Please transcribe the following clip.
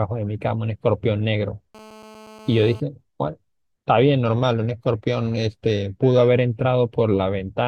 debajo de mi cama, un escorpión negro. Y yo dije, bueno, está bien, normal, un escorpión, este, pudo haber entrado por la ventana